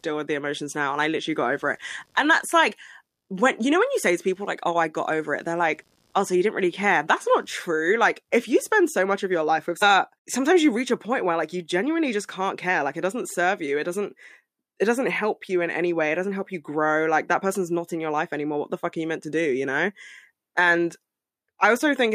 deal with the emotions now. And I literally got over it. And that's like, when you know when you say to people like oh i got over it they're like oh, so you didn't really care. That's not true. Like, if you spend so much of your life with But sometimes you reach a point where like you genuinely just can't care. Like it doesn't serve you. It doesn't it doesn't help you in any way. It doesn't help you grow. Like that person's not in your life anymore. What the fuck are you meant to do, you know? And I also think